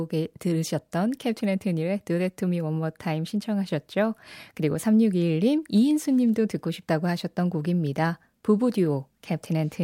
게, 들으셨던 캡틴 앤트니의 Do That To Me One More Time 신청하셨죠? 그리고 3621님, 이인수님도 듣고 싶다고 하셨던 곡입니다. 부부 듀오 캡틴